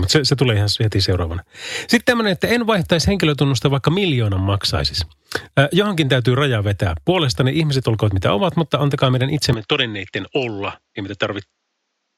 mutta se, se tulee ihan heti seuraavana. Sitten tämmöinen, että en vaihtaisi henkilötunnusta, vaikka miljoonan maksaisis. johonkin täytyy raja vetää. Puolestani ihmiset olkoot mitä ovat, mutta antakaa meidän itsemme todenneiden olla. Ei mitä tarvitse